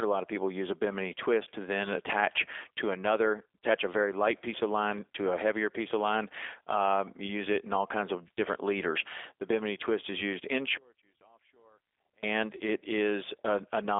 a lot of people use a bimini twist to then attach to another attach a very light piece of line to a heavier piece of line. Um, you use it in all kinds of different leaders. The bimini twist is used inshore, it's used offshore, and it is a, a knot